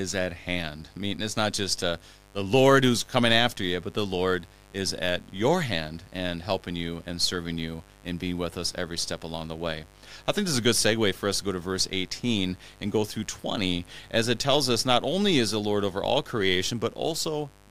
at hand. I mean, it's not just uh, the Lord who's coming after you, but the Lord is at your hand and helping you and serving you and being with us every step along the way. I think this is a good segue for us to go to verse 18 and go through 20, as it tells us not only is the Lord over all creation, but also